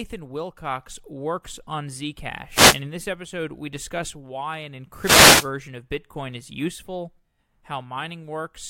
Nathan Wilcox works on Zcash, and in this episode, we discuss why an encrypted version of Bitcoin is useful, how mining works,